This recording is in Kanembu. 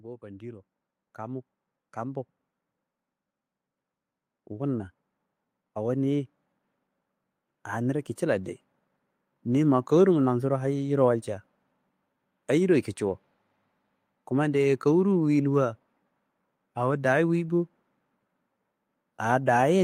nguwu fandiro kamu kambu wunna awo niyi a niro kicila de. Niyi ma kornumma nansuru hayiro walcia ayiro kiciwo. Kummandeyi kawuruwu wuyi nuwa awo daaye wuyi bo, a daaye